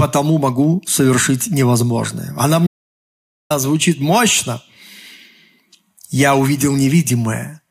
потому могу совершить невозможное. Она мне она звучит мощно. Я увидел невидимое,